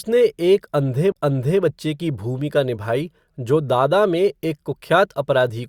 उसने एक अंधे बच्चे की भूमिका निभाई जो दादा में एक कुख्यात अपराधी